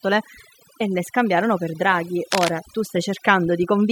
e le scambiarono per draghi. Ora tu stai cercando di